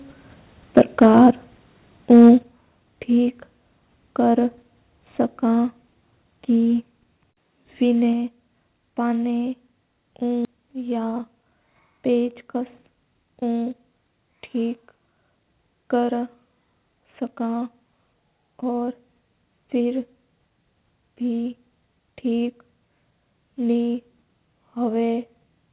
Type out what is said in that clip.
पर्केर ऊ ठीक कर सका। बिन आप पास्केस ऊ बे ठीक कर सका हा। फिर बे ठीक नहीं हुवा